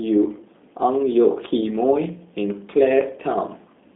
Yew Ang Yoke Mooi and Claire Tham